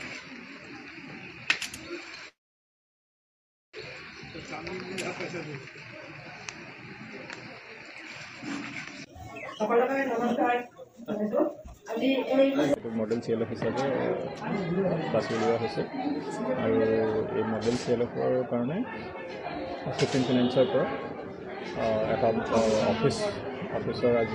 model চিয়েলক হিচাপে বাছি উলিওৱা হৈছে আৰু এই মডেল চিয়েলকৰ কাৰণে চিপিং ফিনেন্সৰ পৰা এটা অফিচ অফিচৰ আজি